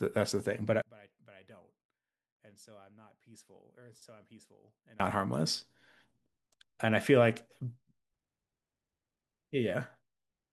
the, that's the thing. But I- but I but I don't, and so I'm not peaceful, or so I'm peaceful and not harmless. And I feel like, yeah,